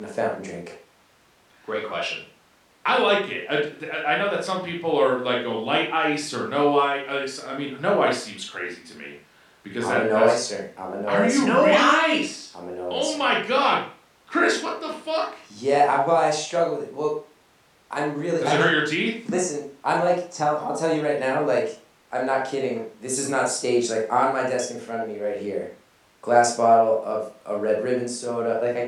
a fountain drink? Great question. I like it. I, I, know that some people are like go light ice or no ice. I mean, no ice seems crazy to me because I'm a no icer. I'm a no. Are icer. you no really? ice? I'm a no. Oh icer. my god, Chris, what the fuck? Yeah, I, well, I struggle with it. Well, I'm really. Does I it hurt your teeth? Listen, I'm like, tell, I'll tell you right now, like, I'm not kidding. This is not staged. Like, on my desk in front of me right here, glass bottle of a red ribbon soda. Like, I